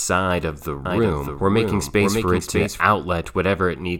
inside of the room. We're making space for it to outlet whatever it needs